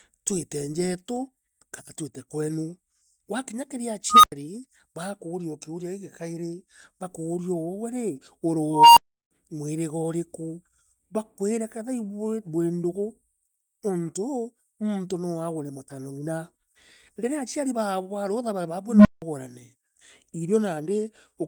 tuitenjaetu kanatwite kwenu. Wakinya kiriachiari. bagaku uriaki uriaugikii kairi. baku urieu uwerii. uriwaoo. Mwirigauriku Bakuire kethira buindugu. ni untu muntu nuagure mutanongina rirea achiari babu aruutha babuenu ubugurane. ireo nand